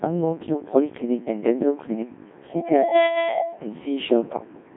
Ang Mo Kio Polyclinic and Dental Clinic C P F Building and Sea Shell Park